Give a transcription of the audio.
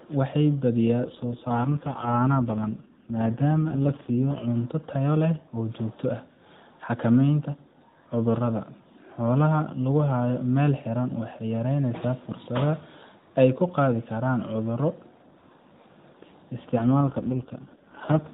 waxay badiyaa soo saaraan caano badan, maadaama la siiyo cunto tayo leh oo joogto ah. Xakamaynta Cudurrada: Xoolaha oo la hayo meel xiran waxay yareynaysaa fursadda ay ku qaadi karaan cudurro Isticmaalka Dhulka: Habkan